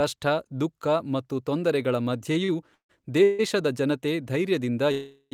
ಕಷ್ಟ, ದುಃಖ ಮತ್ತು ತೊಂದರೆಗಳ ಮಧ್ಯೆಯೂ ದೇಶದ ಜನತೆ ಧೈರ್ಯದಿಂದ